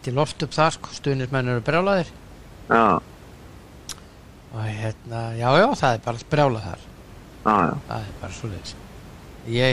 allt í loft upp það, sko. Stunismenn eru brjálaðir. Já. Og hérna, já, já, það er bara allt brjálað þar. Já, já. Það er bara svolítið. Ég,